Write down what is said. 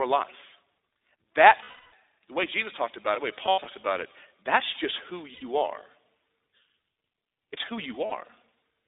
life. That's the way Jesus talked about it, the way Paul talks about it. That's just who you are. It's who you are.